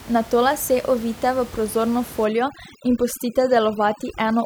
Nato lase ovijte v prozorno folijo in pustite delovati eno